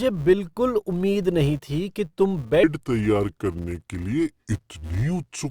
बिलकुल उम्मीद नहीं थी कि तुम बेड तैयार करने के लिए इतनी